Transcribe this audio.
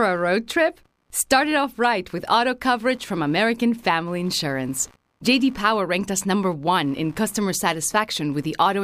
a road trip? Started off right with auto coverage from American Family Insurance. JD Power ranked us number 1 in customer satisfaction with the auto